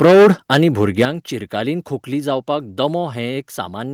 प्रौढ आनी भुरग्यांक चिरकालीन खोंकली जावपाक दमो हें एक सामान्य